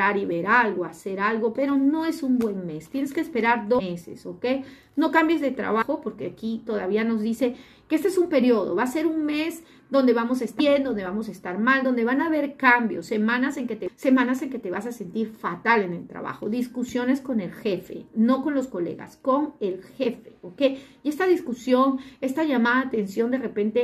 y vender algo, hacer algo, pero no es un buen mes. Tienes que esperar dos meses, ¿ok? No cambies de trabajo porque aquí todavía nos dice que este es un periodo, va a ser un mes donde vamos a estar bien, donde vamos a estar mal, donde van a haber cambios, semanas en que te semanas en que te vas a sentir fatal en el trabajo, discusiones con el jefe, no con los colegas, con el jefe, ¿ok? Y esta discusión, esta llamada de atención de repente